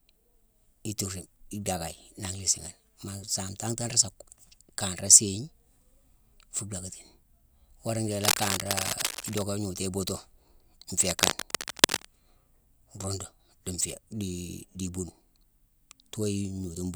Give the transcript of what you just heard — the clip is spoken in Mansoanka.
Itufi dackayi, nanghna isiighine. Maa saame ntanghtane, nruu sa-ko-kanra séygne, fuu dhackatine. Woré ndééne i la kanré, idocka gnoteye: ibuutu, nféékane, rundu di-nféék-dii ibune. Tooye gnoju